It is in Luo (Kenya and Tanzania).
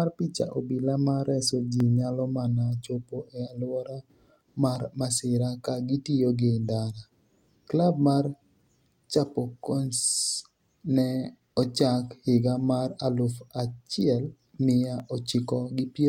mar picha. Obila ma reso ji nyalo mana chopo e alwora mar masira ka gitiyo gi ndara. klab mar Chapocoense ne ochak higa mar aluf achiel miya ochiko gi piero